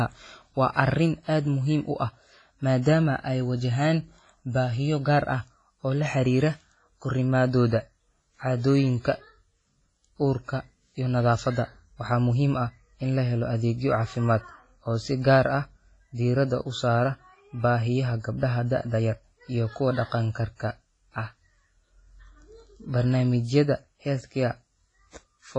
waa arrin aad muhiim u ah, maadaama ay wajahaan baahiyo gaar ah oo la xiriira korriimadooda, caadooyinka, uurka, iyo nadaafadda. Waxaa muhiim ah in la helo adeegyo caafimaad oo si gaar ah diiradda u saara baahiyaha gabdhaha da’da yar iyo kuwa qaankarka ah. Barnaamijyada healthcare for